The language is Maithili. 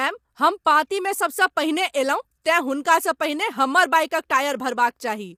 मैम, हम पाँती मे सबसँ पहिने अयलहुँ, तेँ हुनकासँ पहिने हमर बाइकक टायर भरबाक चाही।